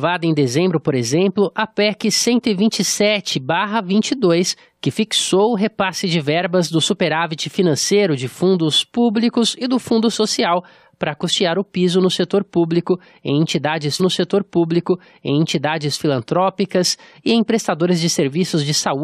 em dezembro, por exemplo, a PEC 127-22, que fixou o repasse de verbas do superávit financeiro de fundos públicos e do Fundo Social para custear o piso no setor público, em entidades filantrópicas e em prestadores de serviços de saúde